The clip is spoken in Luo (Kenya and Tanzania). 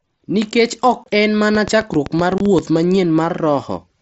Nikech ok en mana chakruok mar wuoth manyien mar roho .